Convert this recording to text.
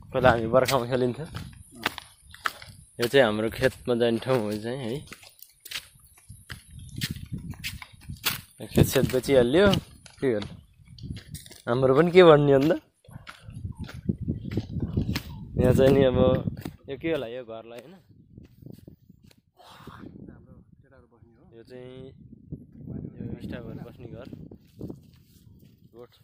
पहिला हामी बर्खामा खेलिन्थ्यो यो चाहिँ हाम्रो खेतमा जाने ठाउँ हो चाहिँ है खेत सेत बेचिहाल्यो के गर्नु हाम्रो पनि के भन्ने अन्त यहाँ चाहिँ नि अब यो के होला यो घरलाई होइन हाम्रो केटाहरू बस्ने हो यो चाहिँ यो स्टाफहरू बस्ने घर गोठ